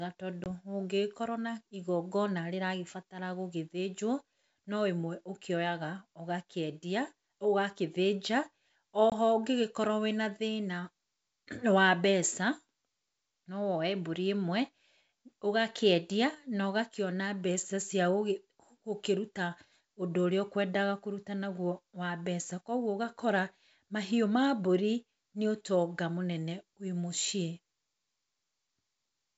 tondũ, ũngĩgĩkorwo na igongona rĩragĩbatara gũgĩthĩnjwo no ĩmwe ũkĩoyaga ũgakĩendia, ũgagĩthĩnja, oho ũngĩgĩkorwo wĩna thĩna wa mbeca, nowoye mbũri ĩmwe, ũgakĩendia, nogakĩona mbeca cia gũgĩ gũkĩruta ũndũ ũrĩa ũkwendaga kũruta naguo wa mbeca, kwoguo ũgakora, mahiũ ma mbũri, nĩ ũtonga mũnene wĩ mũciĩ.